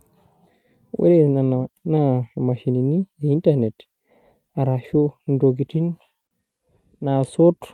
Ore ng'ano naa mashinini e internet arashu ntokitiin nasuut,